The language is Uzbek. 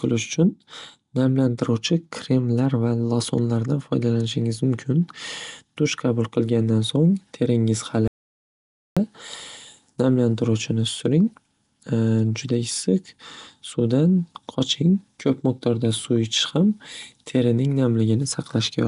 qilish uchun namlantiruvchi kremlar va losonlardan foydalanishingiz mumkin. Dush qabul qilgandan so'ng teringiz hali namlantiruvchini suring juda issiq suvdan qoching ko'p miqdorda suv ichish ham terining namligini saqlashga